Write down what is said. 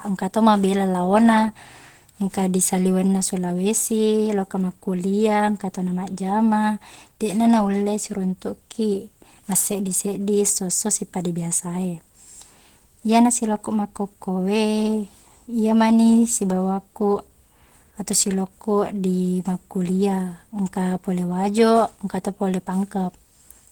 engka to mabela laona, engka disaliwengna Sulawesi, loka makkulia, engka to na majjama, deqna naulle siruntuqki maseddi-seddi sessesso sippada biasa e. Iyena siloqkuq makkukku e, iye mani sibawakku ato siloqku di makkulia. Engka pole Wajo, engka to pole Pangkep.